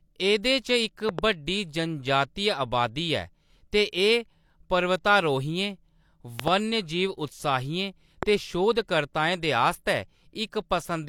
एह्‌‌‌दे च इक बड्डी जनजातीय अबादी ऐ ते एह्‌‌ पर्वतारोहियें, वन्यजीव उत्साहियें ते शोधकर्ताएं दे आस्तै इक पसंदीदा